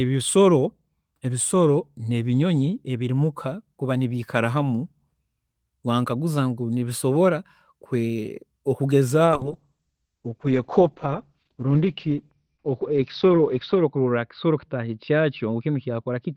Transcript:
ebisoro ebisoro nebinyonyi ebiri muka kaskuba biikara hamu wankaguza ngu nibisobola ku- kugezaaho okwekopa rundi ki ekisoro kulora ekisoro kitaahi kyakyo ngu kinu kyakora kiti